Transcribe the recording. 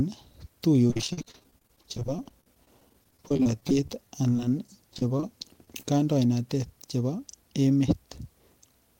tuiyosiek chebo bolatet alan chebo kandoinatet ne bo emet